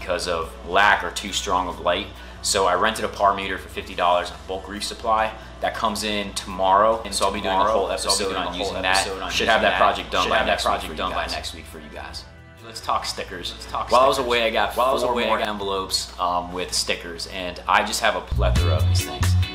because of lack or too strong of light. So I rented a par meter for $50 bulk reef supply. That comes in tomorrow. So I'll be doing a whole episode on using that. Should have that project done by next week for you guys. Let's talk stickers. While I was away, I got four more envelopes um, with stickers and I just have a plethora of these things.